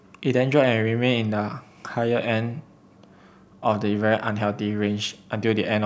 it then dropped and remained in the higher end of the even unhealthy range until the end